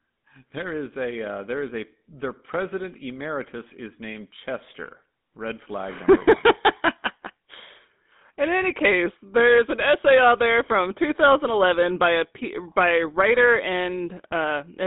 There is a uh, there is a their president emeritus is named Chester. Red flag number one. In any case, there's an essay out there from 2011 by a by writer and uh,